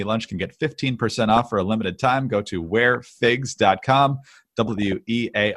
Lunch can get 15% off for a limited time. Go to wearfigs.com, W E A